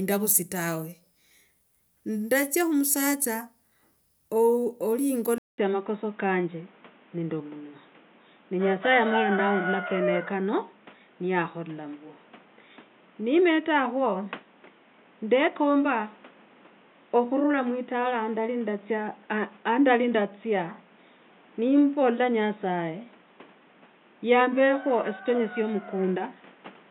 endavusi tawe. Ndatsia khumusatsa oo olingololosia makoso kanje nende omunwa. Ne nyasaye yamaya naula kene kano, niyakhola mbwo. Nimetakhwo ndekomba okhurula mwitala ndali ndatsia, haa ndali ndatsia, nembola nyasaye yambekho esitonye sya mukunda